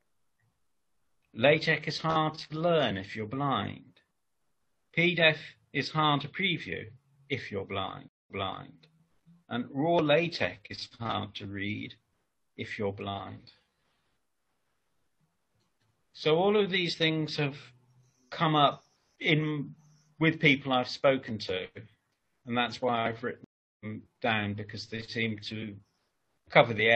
LaTeX is hard to learn if you're blind. PDF is hard to preview if you're blind. And raw LaTeX is hard to read if you're blind. So all of these things have come up in with people I've spoken to and that's why I've written them down because they seem to cover the